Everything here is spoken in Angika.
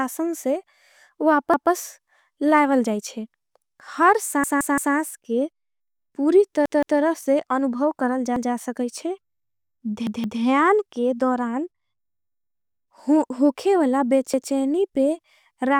सासन से। वापस लाइवल जाईचे हर सास के पूरी तरफ से अनुभव। करल जा सकेचे ध्यान के दोरान होके वला बेचेनी पे।